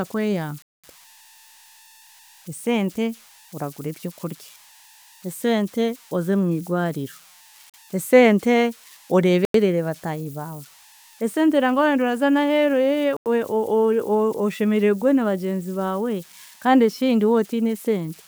kweyamba. Esente, oragura ebyokudya, esente oze mwigwariro, esente oreeberere bataahi baawe, esente nangwa waayenda oraza n'aheeru oyeye o- o- oshemeregwe na bagyenzi baawe. Kandi ekindi wootiine esente,